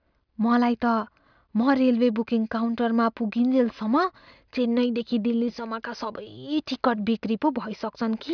मलाई त म रेलवे बुकिङ काउन्टरमा पुगिन्जेलसम्म चेन्नईदेखि दिल्लीसम्मका सबै टिकट बिक्री पो भइसक्छन् कि